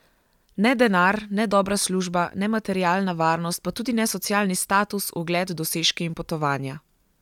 Ne denar, ne dobra služba, ne materialna varnost, pa tudi ne socialni status, ugled, dosežki in potovanja.